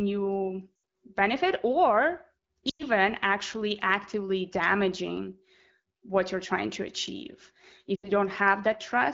you benefit or even actually actively damaging what you're trying to achieve if don't have that trust.